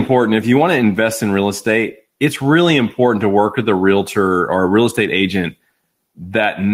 important if you want to invest in real estate, it's really important to work with a realtor or a real estate agent that